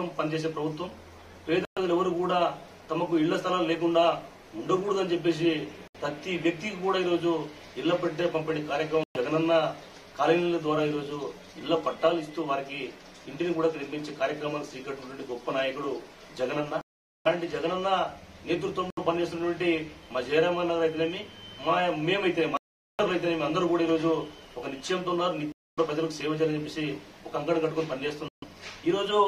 పనిచేసే ప్రభుత్వం పేద ప్రజలు ఎవరు కూడా తమకు ఇళ్ల స్థలాలు లేకుండా ఉండకూడదని చెప్పేసి ప్రతి వ్యక్తికి కూడా ఈరోజు ఇళ్ల పట్టే పంపిణీ కార్యక్రమం జగనన్న కాలనీల ద్వారా ఈరోజు ఇళ్ల పట్టాలు ఇస్తూ వారికి ఇంటిని కూడా నిర్మించే కార్యక్రమాలు శ్రీకట్టినటువంటి గొప్ప నాయకుడు జగనన్న అలాంటి జగనన్న నేతృత్వంలో పనిచేస్తున్నటువంటి మా జయరామన్న దగ్గరేమి మా మేమైతే మన అనుచరులు అయితే మేము అందరూ కూడా ఈరోజు ఒక నిత్యంతో ఉన్నారు నిత్యం కూడా ప్రజలకు సేవ చేయాలని చెప్పేసి ఒక అంకణం కట్టుకొని పనిచేస్తున్నాం ఈరోజు